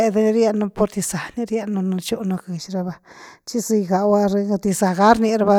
drienu pur diza ni rienu rchunu geedxre va chi zgiigaua’a rinca dizxaga rnirava